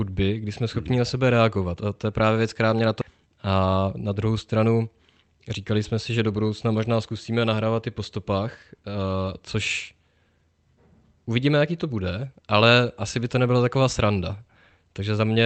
hudby, kdy jsme schopni na sebe reagovat. A to je právě věc, která mě na tom A na druhou stranu říkali jsme si, že do budoucna možná zkusíme nahrávat i po stopách, eh, což uvidíme, jaký to bude, ale asi by to nebyla taková sranda. Takže za mě